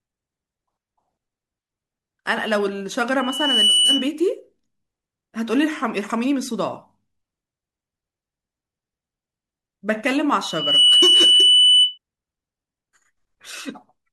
انا لو الشجرة مثلا اللي قدام بيتي هتقولي ارحم ارحميني من الصداع بتكلم مع الشجرة